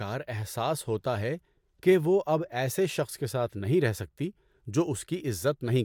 کار احساس ہوتا ہے کہ وہ اب ایسے شخص کے ساتھ نہیں رہ سکتی جو اس کی عزت نہیں